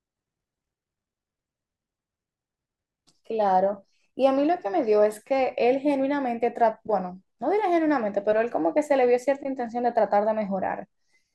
Claro. Y a mí lo que me dio es que él genuinamente trató, bueno, no diré genuinamente, pero él como que se le vio cierta intención de tratar de mejorar.